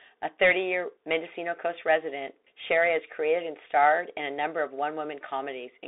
A 30 year Mendocino Coast resident, Sherry has created and starred in a number of one woman comedies,